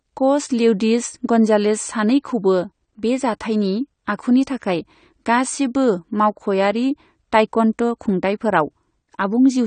कच Leudis Gonzalez सानैखौबो बे जाथायनि आखुनि थाखाय गासिबो मावख'यारि ताइक्वन्ड' खुंथाइफोराव आबुं